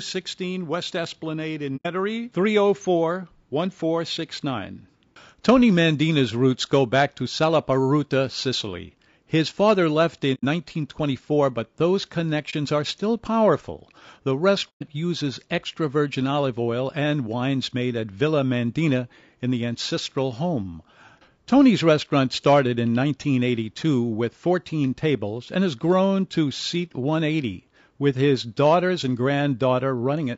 3216 West Esplanade in Metairie, 304 1469. Tony Mandina's roots go back to Salaparuta, Sicily. His father left in 1924, but those connections are still powerful. The restaurant uses extra virgin olive oil and wines made at Villa Mandina in the ancestral home. Tony's restaurant started in 1982 with 14 tables and has grown to seat 180 with his daughters and granddaughter running it